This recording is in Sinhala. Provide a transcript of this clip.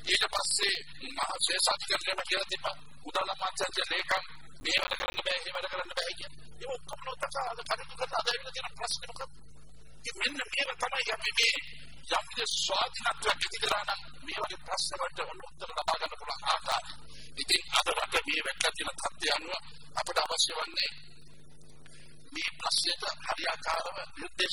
ඊට පස්සේ මහශේෂ අධිකරණයම කියලා තිබ්බා. උදාලා මාත්‍යන්ත ලේකම් මේ වැඩ කරන්න බෑ, මේ වැඩ කරන්න බෑ කියන්නේ. ඒ ඔක්කොම කතා අද කටයුතු කරන අද ඇවිල්ලා තියෙන ප්‍රශ්නේ මොකක්ද? ඉතින් මෙන්න මේක තමයි අපි මේ යම් කිසි ස්වාධීනත්වයක් ඇති කරා නම් මේ වගේ ප්‍රශ්න වලට උත්තර ලබා ගන්න පුළුවන් ආකාරය. ඉතින් අද රටේ මේ වැටලා තියෙන තත්ත්වය අනුව අපට අවශ්‍ය වන්නේ මේ ප්‍රශ්නයට හරියාකාරව නිර්දේශ